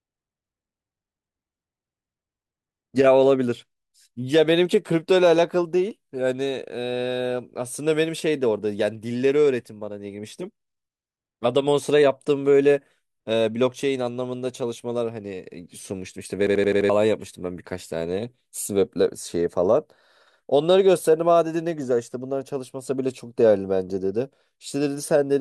Ya olabilir. Ya benimki kripto ile alakalı değil. Yani eee, aslında benim şey de orada. Yani dilleri öğretin bana diye girmiştim. Adam on sıra yaptığım böyle e, blockchain anlamında çalışmalar hani e, sunmuştum. İşte web falan yapmıştım ben birkaç tane. Web şeyi falan. Onları gösterdim. Aa dedi ne güzel işte bunların çalışması bile çok değerli bence dedi. İşte dedi sen dedi